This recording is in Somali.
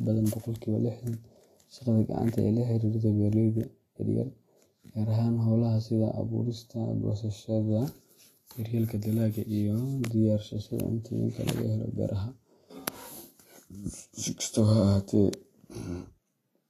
badan boqolkiba lixdan shaqada gacanta ee la xiriirta beeralayda yaryar, gaar ahaan hawlaha sida abuurista, goosashada, daryeelka dalagga, iyo diyaarsashada cuntooyinka laga helo beeraha. Si kastaba ha ahaatee,